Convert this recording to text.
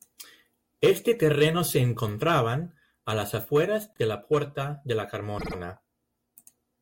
Este terreno se encontraban a las afueras de la puerta de la Carmona.